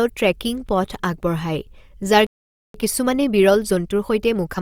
trekking পথ আগবঢ়ায়, যাৰ কিছুমানে বিৰল জন্তুৰ সৈতে